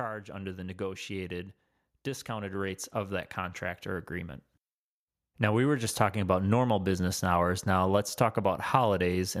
charge under the negotiated discounted rates of that contract or agreement. Now, we were just talking about normal business hours. Now, let's talk about holidays